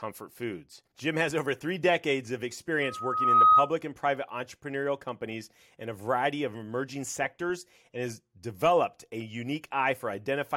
comfort foods. Jim has over three decades of experience working in the public and private entrepreneurial companies in a variety of emerging sectors and has developed a unique eye for identifying